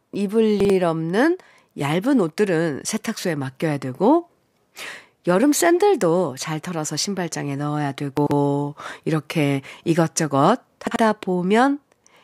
입을 일 없는 얇은 옷들은 세탁소에 맡겨야 되고, 여름 샌들도 잘 털어서 신발장에 넣어야 되고, 이렇게 이것저것 하다 보면